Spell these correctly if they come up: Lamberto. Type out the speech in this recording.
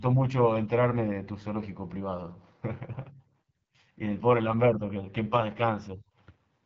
mucho enterarme de tu zoológico privado. Y del pobre Lamberto, que, que en paz descanse.